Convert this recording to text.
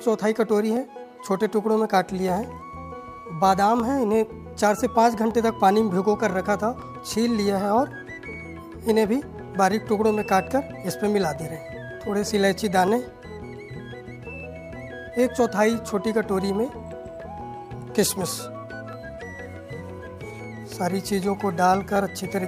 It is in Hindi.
चौथाई कटोरी है छोटे टुकड़ों में काट लिया है बादाम है इन्हें चार से पाँच घंटे तक पानी में भिगो कर रखा था छील लिया है और इन्हें भी बारीक टुकड़ों में काट कर इस पर मिला दे रहे हैं थोड़े से इलायची दाने एक चौथाई छोटी कटोरी में किशमिश सारी चीज़ों को डालकर अच्छी तरीके